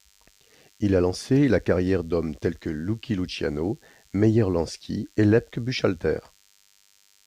Il a lancé la carrière d'hommes tels que Lucky Luciano, Meyer Lansky, Lepke Buchalter.